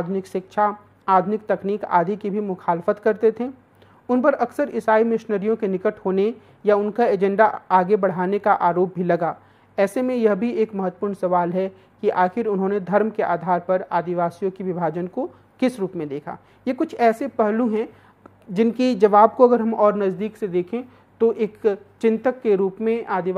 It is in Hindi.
आधुनिक शिक्षा आधुनिक तकनीक आदि की भी मुखालफत करते थे उन पर अक्सर ईसाई मिशनरियों के निकट होने या उनका एजेंडा आगे बढ़ाने का आरोप भी लगा ऐसे में यह भी एक महत्वपूर्ण सवाल है कि आखिर उन्होंने धर्म के आधार पर आदिवासियों के विभाजन को किस रूप में देखा ये कुछ ऐसे पहलू हैं जिनकी जवाब को अगर हम और नज़दीक से देखें तो एक चिंतक के रूप में